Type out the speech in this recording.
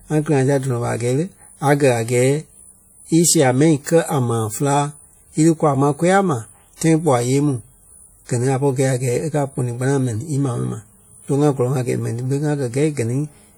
ŋá kili-ŋa sia dɔnɔ ɓa a gɛɛ le, a gɛ́ a gɛɛ e sia mɛni kɛ́ a maa féla í lí kwaa ma kôya ma tãi kpua yée mu. Gɛ ni a pɔri gɛi a gɛɛ e káa a kpono kpanaŋ mɛni ímaa mɛni ma. So ŋá gɔlɔŋ a gɛɛ mɛni ti ɓé ŋa kɛ gɛ́ gɛ ni